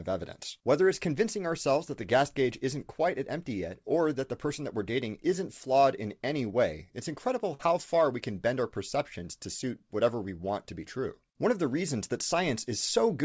of evidence. Whether it's convincing ourselves that the gas gauge isn't quite at empty yet, or that the person that we're dating isn't flawed in any way, it's incredible how far we can bend our perceptions to suit whatever we want to be true. One of the reasons that science is so good